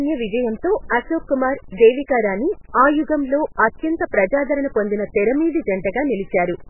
కన్య విజయంతో అశోక్ కుమార్, దేవికా రాణి, ఆ యుగంలో అత్యంత ప్రజాదరణ పొందిన తెర మీది జంటగా నిలిచారు.